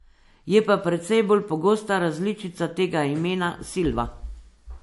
Je pa precej bolj pogosta različica tega imena, Silva.